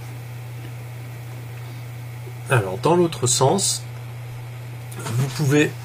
Alors dans l'autre sens, vous pouvez...